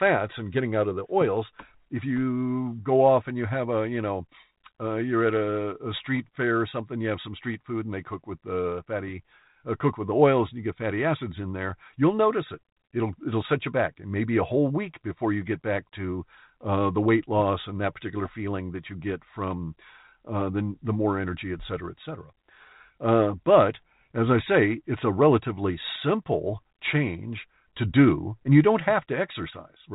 fats and getting out of the oils, if you go off and you have a, you know, uh, you're at a, a, street fair or something, you have some street food and they cook with the fatty, uh, cook with the oils and you get fatty acids in there, you'll notice it. It'll, it'll set you back. It may be a whole week before you get back to uh, the weight loss and that particular feeling that you get from uh, the, the more energy, et cetera, et cetera. Uh, but as I say, it's a relatively simple change to do, and you don't have to exercise,